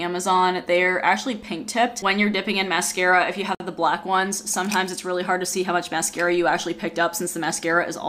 Amazon. They're actually pink tipped. When you're dipping in mascara, if you have the black ones, sometimes it's really hard to see how much mascara you actually picked up since the mascara is